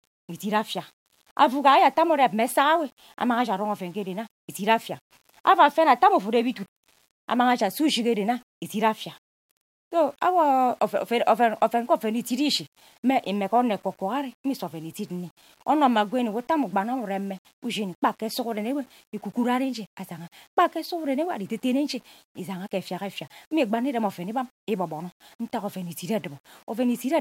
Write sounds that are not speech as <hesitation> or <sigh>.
idit afia avie ghaye ata amrae ureb mme essan enwe anmang aja arong ovan ghe ren aye idit afia ava fen ata ame uvu ireb iduk anmang aja se. Ushi ke rena idit afia so awo <hesitation> oven nke oven idit ishi mme ime ghe onro ekwe kwo ari ame isu oven idit nni onno mma gwori nwo unta ame ugba nna ame ureb mme nshi ikpad ke sughuren enwe ikukar ari nje asa kpa nke sughura enwe are idedene nje isaga ke epia ke efia mme ikpa nne irem oven enwemm igbabono ntaga oven idit edibe oven idit